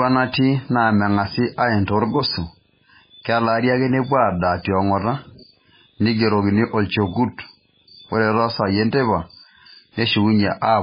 natii naa meng'asi aen torgoso kelaari ake nepuo adaa tong'ata neigerokini Olchokut. Ore tosai enteipa neshukunyie